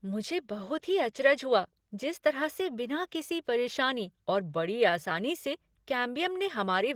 मुझे बहुत ही अचरज हुआ जिस तरह से बिना किसी परेशानी और बड़ी आसानी से कैम्बियम ने हमारे